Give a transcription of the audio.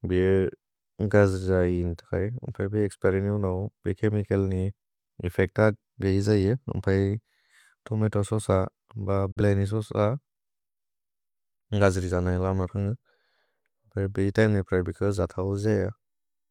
V गजरि जै। भि क्स्पेरि नौ, बि केमिकिल नै। एफेक्त बि जै। तोमतो सोस ब बिलहिनि सोस। गजरि जन इल। भि इतने प्रए बिक जत उजेअ।